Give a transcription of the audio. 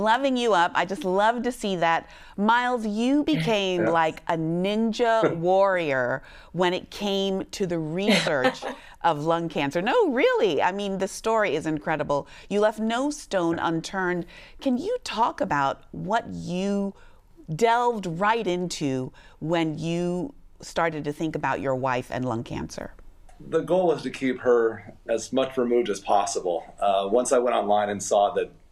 loving you up. I just love to see that. Miles, you became yes. like a ninja warrior when it came to the research of lung cancer. No, really. I mean, the story is incredible. You left no stone unturned. Can you talk about what you delved right into when you started to think about your wife and lung cancer? the goal was to keep her as much removed as possible. Uh, once I went online and saw that